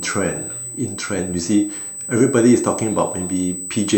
trend in trend you see everybody is talking about maybe P_J